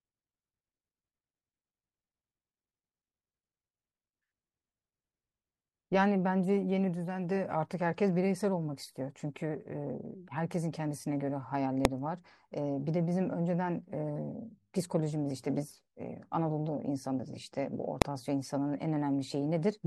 Yani bence yeni düzende artık herkes bireysel olmak istiyor. Çünkü e, herkesin kendisine göre hayalleri var. E, bir de bizim önceden e, psikolojimiz işte biz e, Anadolu insanız işte bu Orta Asya insanının en önemli şeyi nedir?